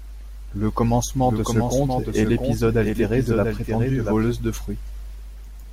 Le commencement de ce conte est l'épisode altéré de la prétendue voleuse de fruits.